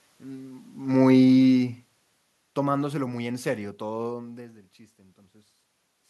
mm, muy tomándoselo muy en serio, todo desde el chiste. Entonces,